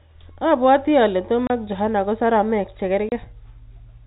Apwati ale tom ak johana ko saramek che karkei